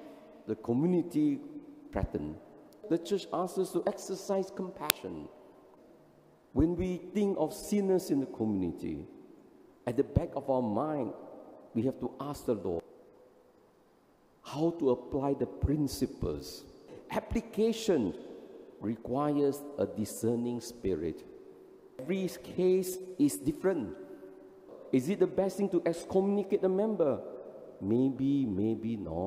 the community threatened? The church asks us to exercise compassion. When we think of sinners in the community, at the back of our mind, we have to ask the Lord how to apply the principles. Application requires a discerning spirit. Every case is different. Is it the best thing to excommunicate a member? Maybe, maybe not.